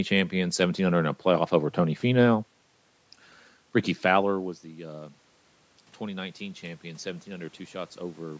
champion, 17 under in a playoff over Tony Finau. Rickie Fowler was the uh, 2019 champion, 17 under, two shots over